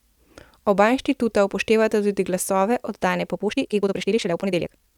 Oba inštituta upoštevata tudi glasove, oddane po pošti, ki jih bodo prešteli šele v ponedeljek.